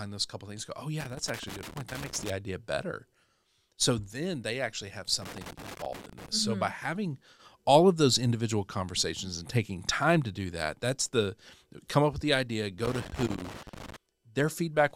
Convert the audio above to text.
find those couple things go, oh, yeah, that's actually a good point. That makes the idea better. So then they actually have something involved in this. Mm-hmm. So by having all of those individual conversations and taking time to do that, that's the come up with the idea, go to who. Their feedback